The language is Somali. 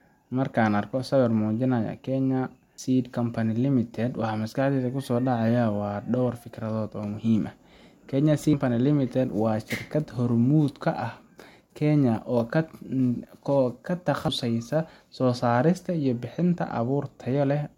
Markaan arko sawirka muujinaya Kenya Seed Company Limited, waxa maskaxdayda ku soo dhacaya dhowr fikradood oo muhiim ah. Kenya Seed Company Limited, waa shirkad hormuud ka ah Kenya oo ku takhasustay soo saarista iyo bixinta abuur tayo sare leh